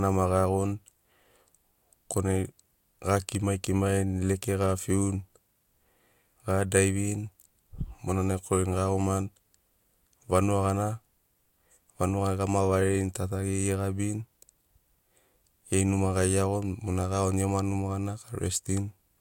ma gaiagoni kone ai gakimai kimaini leke gafiuni gadaivini monana ekorini gaiagomani vanuga gana vanugai ama varerini ta ta geri gegabini geri numa gari geiagoni monai gaiagoni gema numa gana garestini.